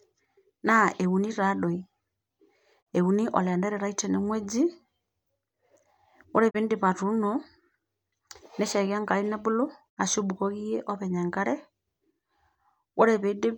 naa eunii taadei. Euni olantererai tene wueji, ore pee indip atuuno, neshaiki enkai nebulu, ashu ibukoki iyie openy enkare, ore pee eidip